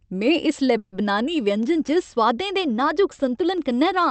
में इस लेबनानी व्यंजन च सोआदें दे नाजुक संतुलन कन्नै